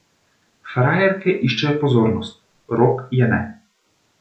Frajerke iščejo pozornost, Rok je ne.